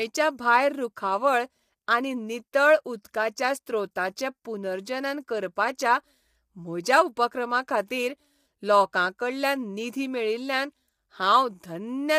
भायर रूखावळ आनी नितळ उदकाच्या स्रोतांचें पुनर्जनन करपाच्या म्हज्या उपक्रमाखातीर लोकांकडल्यान निधी मेळिल्ल्यान हांव धन्य